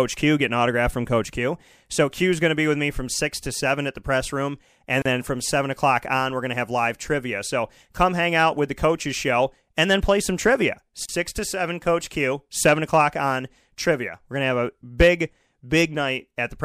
Coach Q, get an autograph from Coach Q. So Q's going to be with me from 6 to 7 at the press room. And then from 7 o'clock on, we're going to have live trivia. So come hang out with the coaches show and then play some trivia. 6 to 7 Coach Q, 7 o'clock on trivia. We're going to have a big big night at the